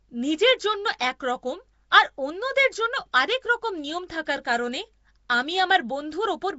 নিজের জন্য একরকম আর অন্যদের জন্য আরেকরকম নিয়ম থাকার কারণে আমি আমার বন্ধুর ওপর